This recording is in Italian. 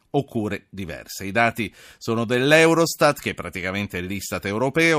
o cure diverse. I dati sono dell'Eurostat, che è praticamente è l'Istat europeo,